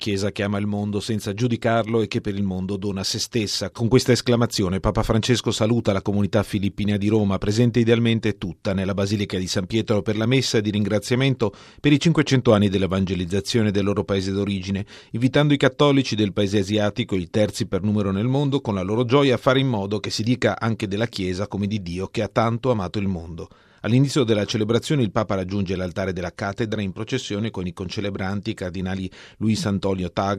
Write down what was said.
Chiesa che ama il mondo senza giudicarlo e che per il mondo dona se stessa. Con questa esclamazione Papa Francesco saluta la comunità filippina di Roma, presente idealmente tutta nella Basilica di San Pietro per la messa di ringraziamento per i 500 anni dell'evangelizzazione del loro paese d'origine, invitando i cattolici del paese asiatico, i terzi per numero nel mondo, con la loro gioia a fare in modo che si dica anche della Chiesa come di Dio che ha tanto amato il mondo. All'inizio della celebrazione il Papa raggiunge l'altare della cattedra in processione con i concelebranti cardinali Luis Antonio Tagle,